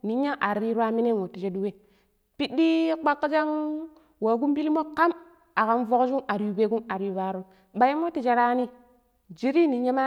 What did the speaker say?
ninya ariru yammineinwatu shadun wem pidi kpakishan waa kumbilimo kam akam fokjum aryu pek'um aryu paarom baimo ta sherani njiri ninya